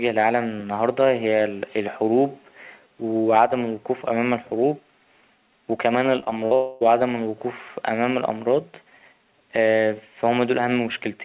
العالم النهاردة هي الـ ـ الحروب وعدم الوقوف أمام الحروب وكمان الأمراض وعدم الوقوف أمام الأمراض فا هما دول أهم مشكلتين